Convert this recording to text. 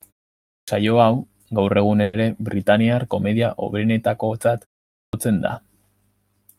Saio hau, gaur egun ere, britaniar komedia hoberenetakotzat jotzen da.